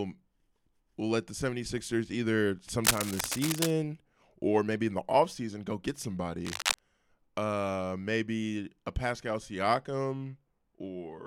we'll let the 76ers either sometime this season or maybe in the offseason go get somebody. Uh, maybe a Pascal Siakam or